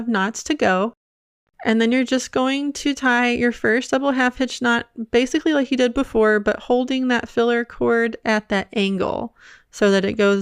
knots to go. And then you're just going to tie your first double half hitch knot basically like you did before, but holding that filler cord at that angle so that it goes